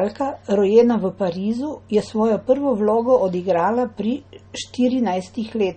rojena v Parizu, je svojo prvo vlogo odigrala pri štirinajstih